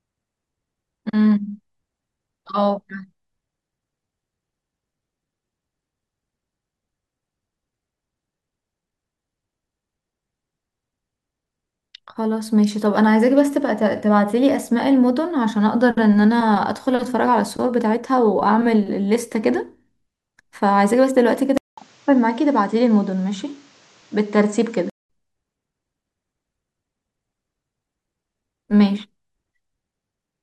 امم اه خلاص ماشي طب انا عايزاكي بس تبقى تبعتي لي اسماء المدن عشان اقدر ان انا ادخل اتفرج على الصور بتاعتها واعمل الليستة كده فعايزاكي بس دلوقتي كده اقفل معاكي تبعتي لي المدن ماشي بالترتيب كده ماشي